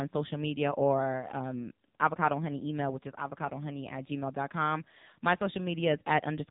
social media or um, avocado honey email, which is avocado honey at gmail.com. My social media is at underscore